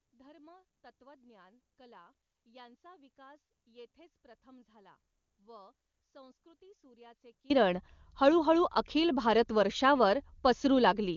धर्म, तत्त्वज्ञान, कला यांचा विकास येथेच प्रथम झाला व संस्कृतिसूर्याचे किरण हळूहळू अखिल भारतवर्षावर पसरु लागली.